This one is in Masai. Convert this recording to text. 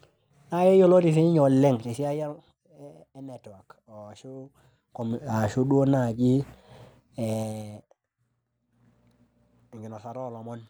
naa keyioloti sininye oleng tesiai e network ashu duoo naji ee enkinosata olomon